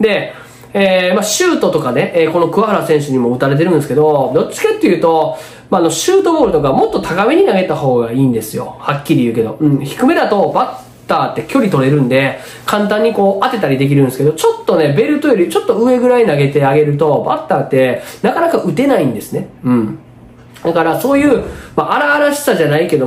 で、えー、まあ、シュートとかね、えー、この桑原選手にも打たれてるんですけど、どっちかっていうと、まあ、あの、シュートボールとかもっと高めに投げた方がいいんですよ。はっきり言うけど。うん、低めだとバッターって距離取れるんで、簡単にこう当てたりできるんですけど、ちょっとね、ベルトよりちょっと上ぐらい投げてあげると、バッターってなかなか打てないんですね。うん。だからそういう、まあ、荒々しさじゃないけど